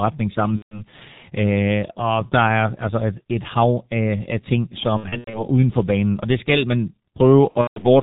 forretningssammenhæng. Øh, og der er altså et, et hav af, af ting, som han laver uden for banen, og det skal man prøve at se bort